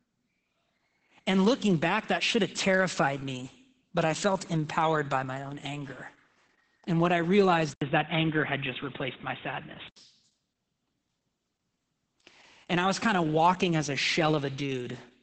and looking back, that should have terrified me, but I felt empowered by my own anger. And what I realized is that anger had just replaced my sadness. And I was kind of walking as a shell of a dude